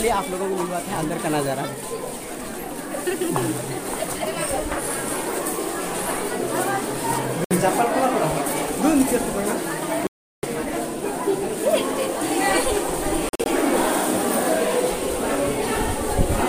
चलिए आप लोगों को मिलवाते हैं अंदर का नज़ारा चप्पल